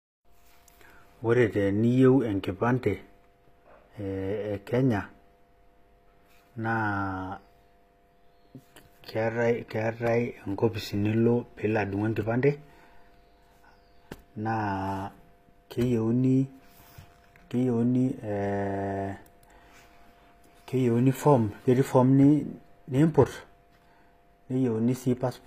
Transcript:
ore teniyieu enkipande ekenya na ketae enkofis nilo pilo adumu enkipande na keyieuni ee form keti form nimput niyieuni si pasport